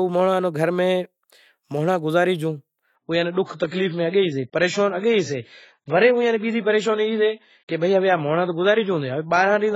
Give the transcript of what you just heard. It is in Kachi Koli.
بدہیوں کوڑیوں تھئی